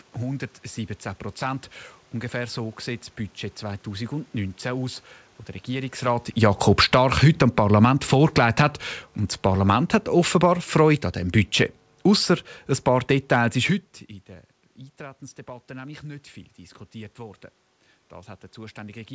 117 Prozent. Ungefähr so sieht das Budget 2019 aus, wo der Regierungsrat Jakob Stark heute am Parlament vorgelegt hat. Und das Parlament hat offenbar Freude an diesem Budget. Außer ein paar Details ist heute in der Eintretensdebatte nämlich nicht viel diskutiert worden. Das hat der zuständige